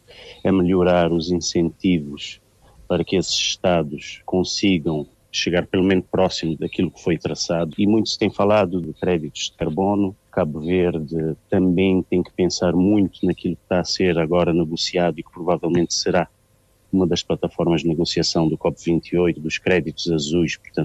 é melhorar os incentivos para que esses estados consigam chegar pelo menos próximo daquilo que foi traçado. E muito se tem falado de créditos de carbono. Cabo Verde também tem que pensar muito naquilo que está a ser agora negociado e que provavelmente será uma das plataformas de negociação do COP28 dos créditos azuis, portanto,